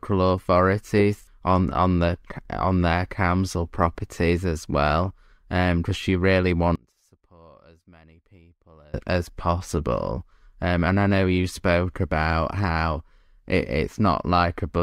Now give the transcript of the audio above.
local authorities on on the on their council properties as well, because um, you really want to support as many people as, as possible. Um, and I know you spoke about how it, it's not like a